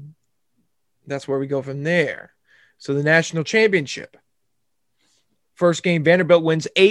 that's where we go from there. So the national championship. First game, Vanderbilt wins 8